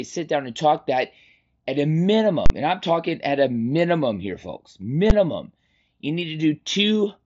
sit down and talk that, at a minimum, and I'm talking at a minimum here, folks, minimum, you need to do